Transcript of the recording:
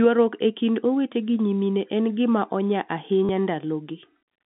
Ywaruok e kind owete gi nyimine en gima onya ahinya ndalogi.